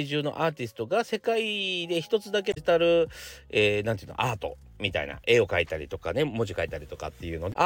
中のアーティストが世界で一つだけジタル、えー、なんていうのアートみたいな絵を描いたりとかね文字描いたりとかっていうのア